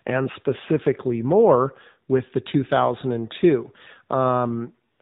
and specifically more with the 2002 um,